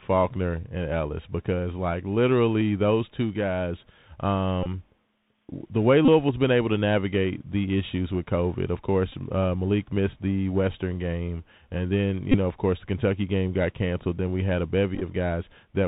Faulkner and Ellis because, like, literally those two guys, um, the way Louisville's been able to navigate the issues with COVID, of course, uh, Malik missed the Western game. And then, you know, of course, the Kentucky game got canceled. Then we had a bevy of guys that